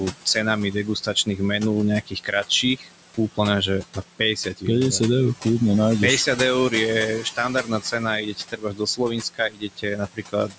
cenami degustačných menú nejakých kratších, úplne, že na 50 eur. 50 eur kľudne nájdeš. 50 eur je štandardná cena, idete treba do Slovenska, idete napríklad